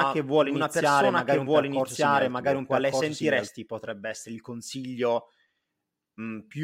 ad una persona che vuole iniziare magari un percorso simile al tuo, quale sentiresti potrebbe essere il consiglio mh, mm,